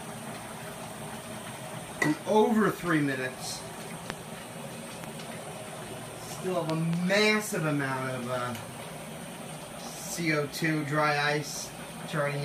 In over three minutes, still have a massive amount of uh, CO2 dry ice turning